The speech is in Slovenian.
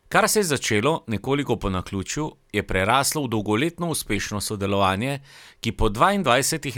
Kar se je začelo nekoliko po naključju, je preraslo v dolgoletno uspešno sodelovanje, ki po dvaindvajsetih